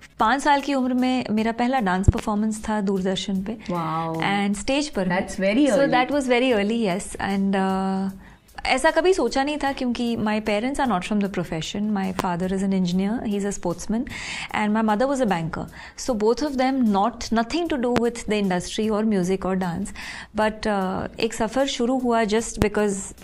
पाँच साल की उम्र में मेरा पहला डांस परफॉर्मेंस था दूरदर्शन पे एंड स्टेज पर that's very so that was very early yes and ऐसा कभी सोचा नहीं था क्योंकि my parents are not from the profession my father is an engineer he is a sportsman and my mother was a banker so both of them not nothing to do with the industry और music और dance but एक सफ़र शुरू हुआ just because